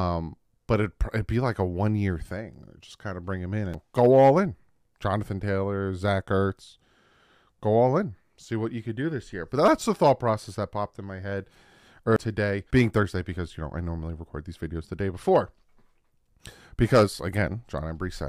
um, but it'd, it'd be like a one year thing. Just kind of bring him in know, go all in. Jonathan Taylor, Zach Ertz, go all in. See what you could do this year. But that's the thought process that popped in my head earlier today, being Thursday, because, you know, I normally record these videos the day before because again, Jon Embree